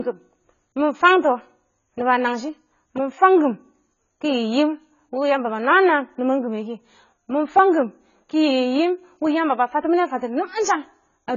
mɪ fangtɔ nɪba nangshɪ, mɪ fangtɔ kɪ yɪ yim wi yamba ba nwam nwam wɪ nɪman kɪ mɪ fangkɪn ki yi yim wɪ yamba ba fatɔ mɪne fatɔ nimansha a